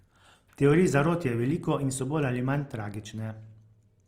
Teorij zarot je veliko in so bolj ali manj tragične.